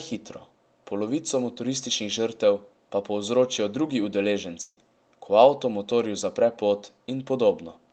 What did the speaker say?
prehitro, polovico motorističnih žrtev pa povzročijo drugi udeleženci, ko avto motorju zapre pot in podobno.